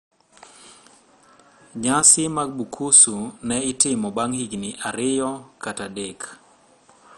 Nyasi mag Bukusu ne itimo bang` higni ariyo kata adek.